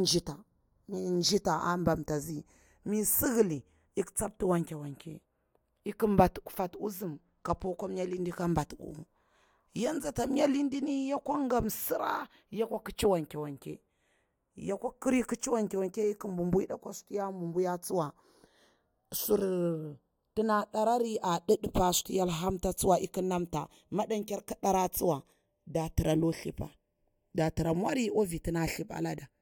jita a bom. tatsi, mi sibili ik tsapti wanke wanke, ik fati utsum ka puakwa mai lidi ka batti uwu, yatsiata mnya lidini yakwa ga msira ya kwa kici wanke wanke, ya kwa kuri kici wanke wanke ik bubuyi nda akwa suti ya bubuya tsuwa sur ti nƙa dari a didipa suti hyel hamta tsuwa ik namtu maƙenker ki darar tsuwa datra lukwa thlipa, da tira mwari akwa vi tida thlipa alada,